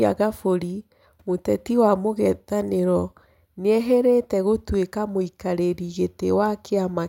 Ngabũri mûteti wa mũng'ethanĩ ro nĩ eyeheretie gũtũĩ ka mũikarĩ rĩ gĩ tĩ wa kĩ ama